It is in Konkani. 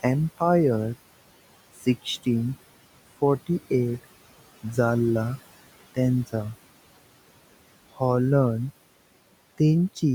एम्पायर सोळाशे अठ्ठेचाळीस जाळा तेंचां। हॉलंड तेंची